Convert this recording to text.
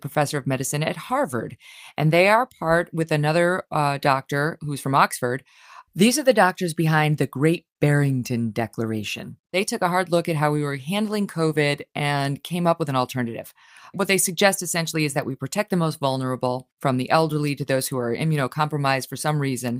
professor of medicine at Harvard. And they are part with another uh, doctor who's from Oxford. These are the doctors behind the Great Barrington Declaration. They took a hard look at how we were handling COVID and came up with an alternative. What they suggest essentially is that we protect the most vulnerable, from the elderly to those who are immunocompromised for some reason,